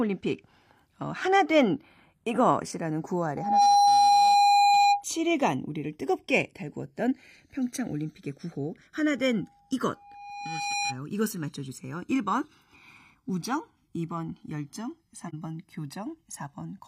평창올림픽 어, 하나 된 이것이라는 구호 아래 하나가 됐었는데요. 자, 17일간 우리를 뜨겁게 달구었던 평창올림픽의 구호 하나 된 이것 무엇일까요? 이것을 맞춰주세요. 1번 우정, 2번 열정, 3번 교정, 4번